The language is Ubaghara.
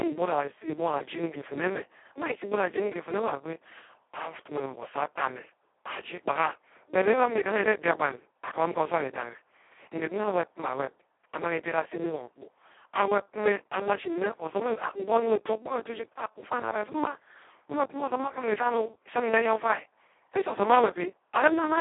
igburu ase igburu agim mme ivun emme amang ise igburu ajin ke ivun eme amang ise igburu ijim ke ivun eme akwe amang ama ose ata mme aje ikpaga ayo but ume ewe mbiakpan akwon ke ozai idangi ineb nne awob mme awob amang ibid ase mme ke ogbu awob mme anno shin nne ozom enwe gbo onno itu shik nna arnung aren nna awob mme ozom agim izam nsim nne ayo ovai ije ozom awob arem nnang anang